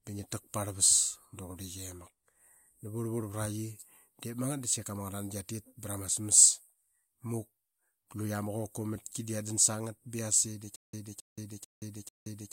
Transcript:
ba ngi tak parvas da qurli qi imak da vurl vurl vraqi. Diip mangat da sika ma ngrnangi qiati bra ma smas smuk pat luqia ama qoka matki da qi at dan sngat ba yase de